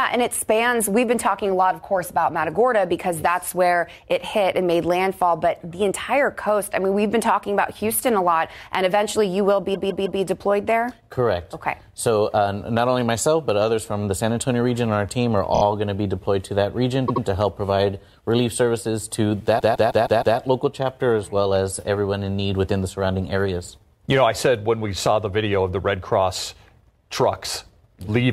and it spans. We've been talking a lot, of course, about Matagorda because that's where it hit and made landfall, but the entire coast. I mean, we've been talking about Houston a lot, and eventually you will be deployed there? Correct. Okay. So, uh, not only myself, but others from the San Antonio region and our team are all going to be deployed to that region to help provide relief services to that local chapter as well as everyone in need within the surrounding areas. You know, I said when we saw the video of the Red Cross trucks leaving